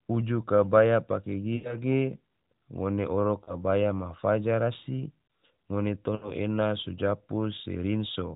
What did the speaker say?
Uju kabaya pake gia ge, ngone oro kabaya ma faja rasi, ngone tono ena so japu se rinso,